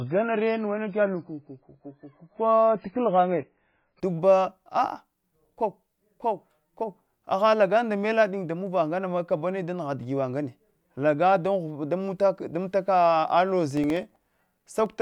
nare nuwana kana luku kuku kwa t klt ghanye duba ko ko ko agi lagan da mdadi damuvah nganama kabuwani da nghata gwan ngane laga dan ghuva laga dan amtaka lozinyi ye sakuta